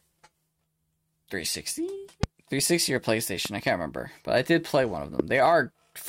360 360 or PlayStation, I can't remember, but I did play one of them. They are